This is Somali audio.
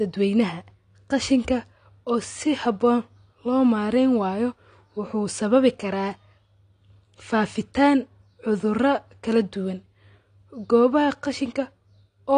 daadweynaha. Qashinka oo sihaboon loo maarin wayo wuxu sababi karaa faafitaan cudhuro kaladuwaan goobaha qashinka oo